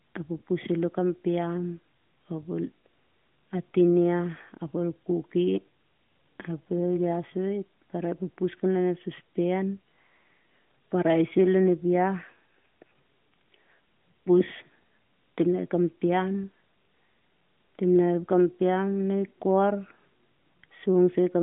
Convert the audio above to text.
ol pupus saloh kam piam ap ol atin iah ap ol kuk i. ias soi parai ep pupus kan lon ep sospen parai soi lon ep iah timlai kam piam. timlai arop kam piam na i kor song soi kam